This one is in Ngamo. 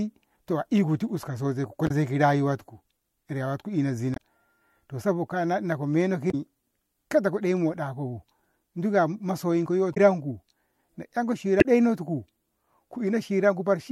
to a itikus uska sosai ku kola zai rayuwatku, rayuwtku ina zina to saboka'a nako meno ki karko ɗoyi moɗakobu du gama masoyinko yoto enhiratku, naku enko hiratku ɗenotku ku ina hiratku bar